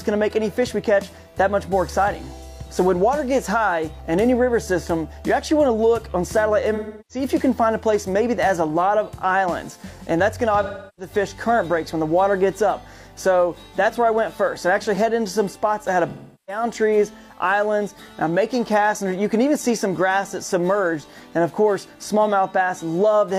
gonna make any fish we catch that much more exciting. So when water gets high in any river system, you actually wanna look on satellite imagery if you can find a place maybe that has a lot of islands. And that's gonna obviously fish current breaks when the water gets up. So that's where I went first. I actually headed into some spots that had a trees, islands. And I'm making casts, and you can even see some grass that's submerged. And of course, smallmouth bass love to